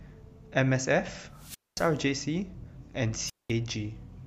M S F J C and C A G